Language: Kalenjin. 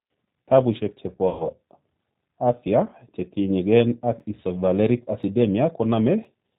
Tapushiek chepo afia chetinyegen ag Isovaleric acidemia